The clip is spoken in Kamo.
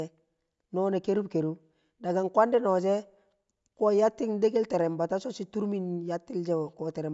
she noo na kemb kerub kwandi noo she yatti ndekel terem bata so shi turmin yattil so ko terrem